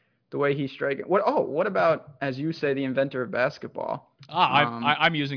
the way he's striking. What? Oh, what about as you say, the inventor of basketball? Ah, um, I, I, I'm, using